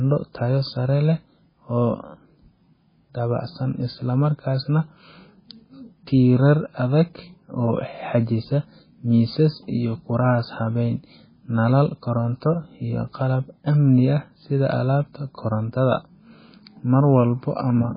tayo sare leh oo dabacsan isla markaasna , tiirar adag oo xajisa, miisas iyo kuraas habeysan, nalal koronto, iyo qalab amni sida albaabada kontaroolka, marawaxado ama